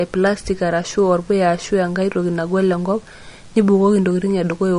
eplastik, arashu orpuya ashuaa enkae toki nagol enkop, nibukoki ntokitin edukuya